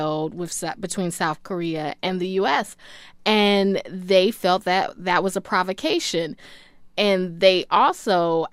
held with between South Korea and the US and they felt that that was a provocation. And they also,